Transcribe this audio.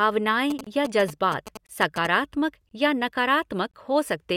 भावनाएँ या जज़्बात सकारात्मक या नकारात्मक हो सकते